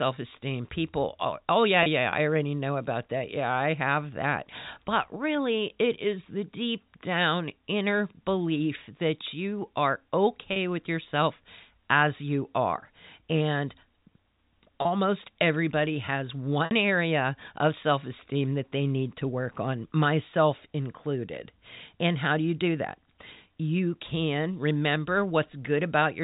self esteem, people, are, oh, oh, yeah, yeah, I already know about that. Yeah, I have that. But really, it is the deep down inner belief that you are okay with yourself as you are. And almost everybody has one area of self esteem that they need to work on, myself included. And how do you do that? you can remember what's good about